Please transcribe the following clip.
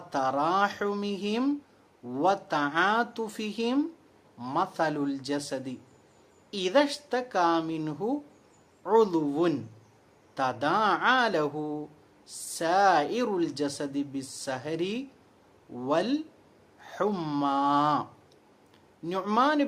വതറാഹുമിഹിം വതആതുഫിഹിം മസലുൽ ജസദി ഇദഷ്തകാ മിൻഹു ഉദുവുൻ തദാഅ സായിറുൽ ജസദി ബിസ്സഹരി വൽ ഹുമ്മാ